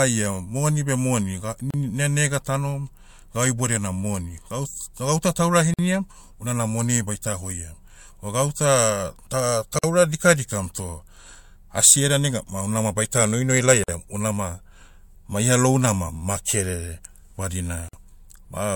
vaia moni beh moni, ga- ini- ina nega tanohom, gau iboudiai na moni. Gau- gauta taura heniam, unana moniai baita hoiam. O gauta, ta- taura dikadikam toh, asi eda nega, ma unama baita noinoi laiam, unama, ma iha louna ma, ma kerere. Badina,